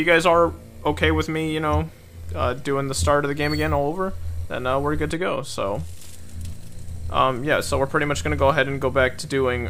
you guys are okay with me, you know, uh, doing the start of the game again all over, then uh, we're good to go, so... Um, yeah, so we're pretty much going to go ahead and go back to doing